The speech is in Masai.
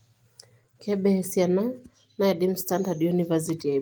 Kebaa esiana naidim starndard university